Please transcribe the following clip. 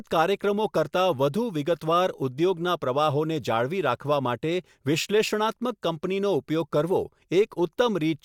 કાર્યક્રમો કરતા વધુ વિગતવાર ઉદ્યોગના પ્રવાહોને જાળવી રાખવા માટે વિશ્લેષણાત્મક કંપનીનો ઉપયોગ કરવો એક ઉત્તમ રીત